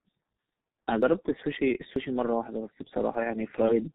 أنا جربت السوشي السوشي مرة واحدة بس بصراحة يعني فرايد